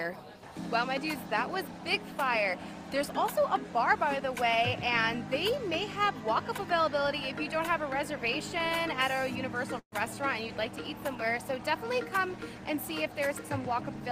here. Well, my dudes, that was Big Fire. There's also a bar, by the way, and they may have walk up availability if you don't have a reservation at a Universal restaurant and you'd like to eat somewhere. So definitely come and see if there's some walk up